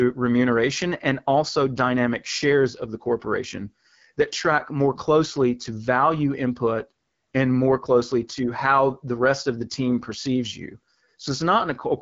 to remuneration and also dynamic shares of the corporation that track more closely to value input and more closely to how the rest of the team perceives you. So it's not a, co- a